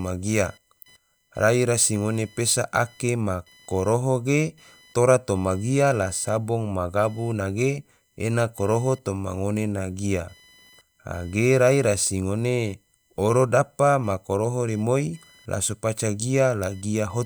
toma gia, rai rasi ngone pesa ake ma koroho ge tora toma gia, la sabong ma gabu nage ena koroho toma ngone na gia, angge rai rasi ngone oro dapa ma koroho rimoi la so paca gia la gia